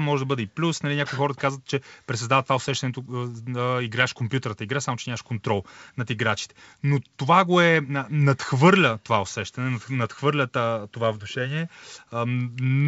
може да бъде и плюс. Нали, някои хора казват, че пресъздават това усещането да играеш компютърната игра, само че нямаш контрол над играчите. Но това го е, надхвърля това усещане, надхвърля това вдушение.